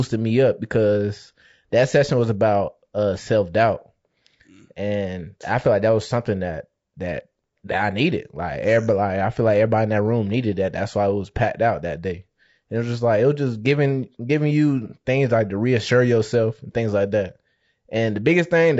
me up because that session was about uh self doubt, and I feel like that was something that that that I needed. Like everybody, like, I feel like everybody in that room needed that. That's why it was packed out that day. It was just like it was just giving giving you things like to reassure yourself and things like that. And the biggest thing